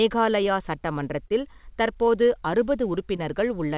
மேகாலயா சட்டமன்றத்தில் தற்போது அறுபது உறுப்பினர்கள்